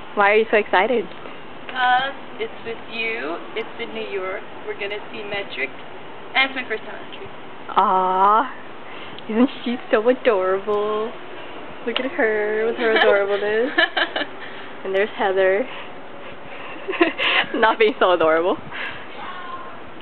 Why are you so excited? Because it's with you. It's in New York. We're going to see Metric. And it's my first time on a train. Aww. Isn't she so adorable? Look at her with her adorableness. and there's Heather. Not being so adorable.